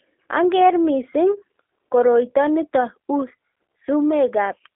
ang'er msing' koroito nito uu sumukab